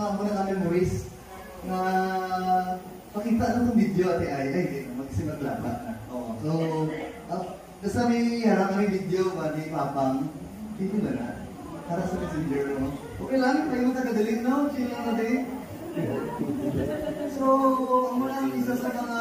muna ka memories na Pakita lang itong video, Ate Ay. Ay, eh. mag-isip maglaba. Oo. So, uh, basta may harap may video ba Papang? Hindi na na. Para sa messenger, no? Okay lang, kayo mo tagadaling, no? Chill lang natin. So, ang muna ang isa sa mga